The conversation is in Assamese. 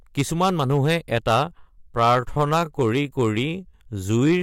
কিছুমান মানুহে এটা প্ৰাৰ্থনা কৰি কৰি জুইৰ